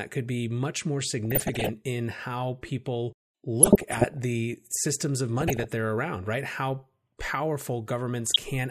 that could be much more significant in how people look at the systems of money that they're around, right? How powerful governments can